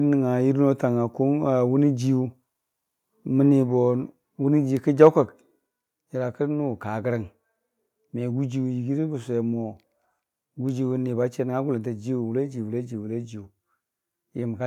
nəngnga yunotang a wunii jiiyu məniibo wʊniju kə jaʊkak nyərakə nʊka gərəng me gʊjiiwʊ yəgiirə bən sʊwe mo gʊjiiwʊn nibachiiya nʊngnga gʊlənta jiiyu wʊlai jii wʊlai jiiyu wʊlaijii wʊlaijii n'wʊlaijiiyu yəmka